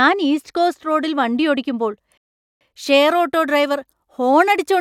ഞാൻ east coast റോഡിൽ വണ്ടിയോടിക്കുമ്പോൾ ഷെയർ ഓട്ടോ ഡ്രൈവര്‍ ഹോൺ